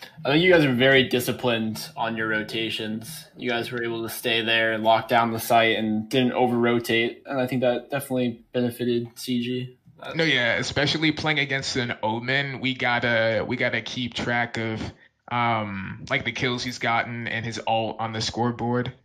think you guys are very disciplined on your rotations. You guys were able to stay there, lock down the site, and didn't over rotate. And I think that definitely benefited CG. No, yeah, especially playing against an Omen, we gotta we gotta keep track of um, like the kills he's gotten and his ult on the scoreboard.